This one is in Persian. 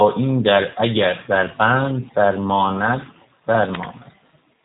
این در اگر دربند در ماند، در ماند